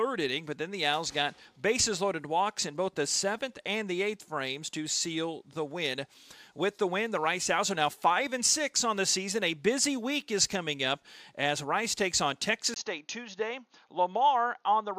third inning, but then the Owls got bases loaded walks in both the seventh and the eighth frames to seal the win. With the win, the Rice Owls are now five and six on the season. A busy week is coming up as Rice takes on Texas State Tuesday, Lamar on the